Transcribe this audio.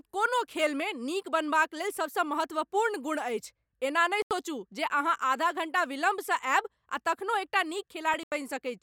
कोनो खेलमे नीक बनबाक लेल सबसँ महत्वपूर्ण गुण अछि। एना नहि सोचू जे अहाँ आधा घण्टा विलम्बसँ आयब आ तखनो एकटा नीक खिलाड़ी बनि सकैत